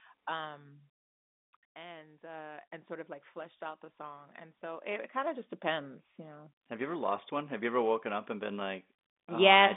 um, and uh, and sort of like fleshed out the song. And so it, it kind of just depends, you know. Have you ever lost one? Have you ever woken up and been like, oh, yes,